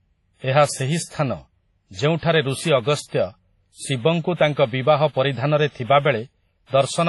ଏହା ସେହି ସ୍ଥାନ ଯେଉଁଠାରେ ଋଷି ଅଗସ୍ତ୍ୟ, ଶିବଙ୍କୁ ତାଙ୍କ ବିବାହ ପରିଧାନରେ ଥିବାବେଳେ ଦର୍ଶନ